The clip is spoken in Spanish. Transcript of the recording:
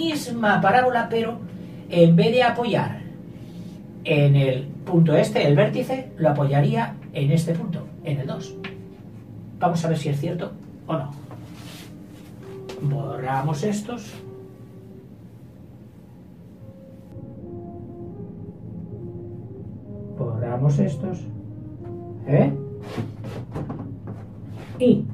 misma parábola, pero en vez de apoyar en el punto este, el vértice, lo apoyaría en este punto, en el 2. Vamos a ver si es cierto o no. Borramos estos. Borramos estos. ¿Eh? Y